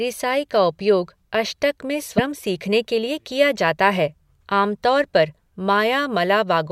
वरिसाई का उपयोग अष्टक में स्वरम सीखने के लिए किया जाता है, आमतौर पर मायामलावागौला